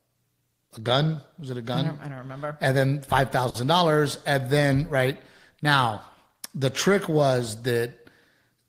a gun. Was it a gun? I don't, I don't remember. And then five thousand dollars. And then right now, the trick was that